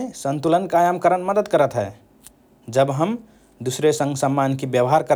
सन्तुलन कायम करन मद्दत करत हए । जब हम दुसरेसँग सम्मानकि व्यवहार